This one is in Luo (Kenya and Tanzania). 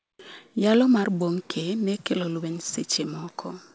Yalo mar Bonnke ne kelo lweny seche moko.